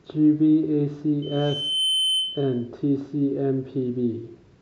G V A C S and T C M P B